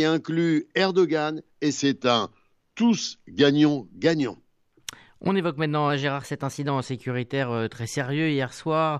inclut Erdogan et c'est un tous gagnons gagnants On évoque maintenant, euh, Gérard, cet incident sécuritaire euh, très sérieux. Hier soir,